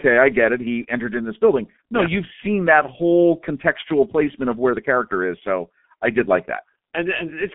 okay, I get it. He entered in this building. No, yeah. you've seen that whole contextual placement of where the character is. So I did like that and, and it's